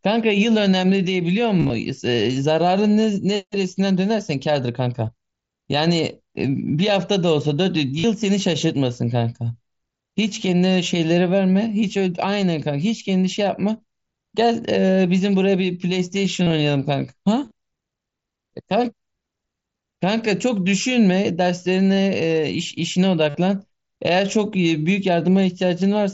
kanka yıl önemli diye biliyor musun? E, zararın ne, neresinden dönersen kârdır kanka. Yani e, bir hafta da olsa dört yıl seni şaşırtmasın kanka. Hiç kendine şeyleri verme. Hiç öyle, aynen kanka. Hiç kendine şey yapma. Gel e, bizim buraya bir PlayStation oynayalım kanka. Ha? Kanka, kanka çok düşünme. Derslerine, e, iş, işine odaklan. Eğer çok e, büyük yardıma ihtiyacın varsa